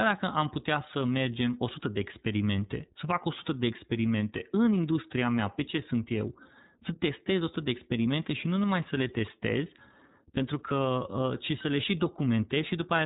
dacă am putea să mergem 100 de experimente, să fac 100 de experimente în industria mea, pe ce sunt eu, să testez 100 de experimente și nu numai să le testez, pentru că, uh, ci să le și documentez și după aia